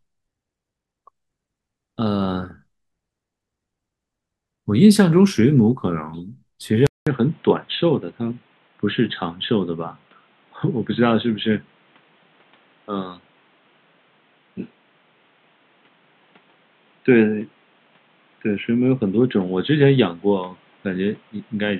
呃，我印象中水母可能其实还是很短寿的，它不是长寿的吧？我不知道是不是，嗯、对对，水母有很多种，我之前养过，感觉应应该也